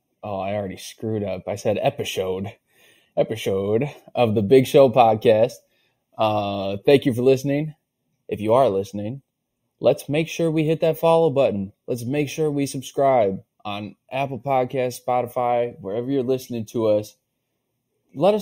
Oh, I already screwed up. I said episode, episode of the Big Show podcast. Uh, thank you for listening. If you are listening, let's make sure we hit that follow button. Let's make sure we subscribe on Apple Podcast, Spotify, wherever you're listening to us. Let